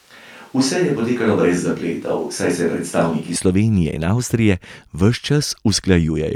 Vse je potekalo brez zapletov, saj se predstavniki Slovenije in Avstrije ves čas usklajujejo.